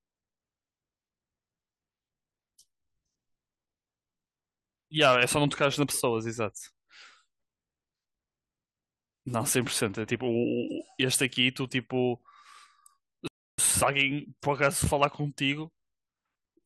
Yeah, é só não tocares nas pessoas, exato. Não, cem por cento É tipo, o- o- este aqui, tu tipo, se alguém por acaso falar contigo.